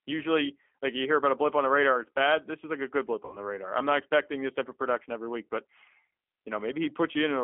Usually, like you hear about a blip on the radar, it's bad. This is like a good blip the radar. I'm not expecting this type of production every week, but you know, maybe he put you into the